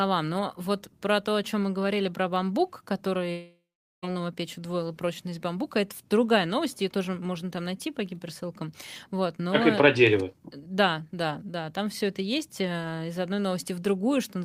словам. Но вот про то, о чем мы говорили про бамбук, который микроволновая печь удвоила прочность бамбука, это другая новость, ее тоже можно там найти по гиперссылкам. Вот, но... Как и про дерево. Да, да, да, там все это есть. Э, из одной новости в другую, что